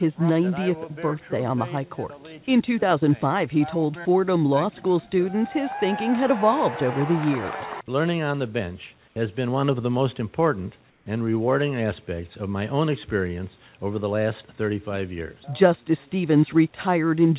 his 90th birthday on the High Court. In 2005, he told Fordham Law School students his thinking had evolved over the years. Learning on the bench has been one of the most important and rewarding aspects of my own experience over the last 35 years. Justice Stevens retired in